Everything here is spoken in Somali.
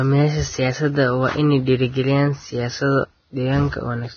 Hoggaamiyeyaasha siyaasadda waa in ay dhiirrigeliyaan siyaasado deegaanka oo wanaagsan.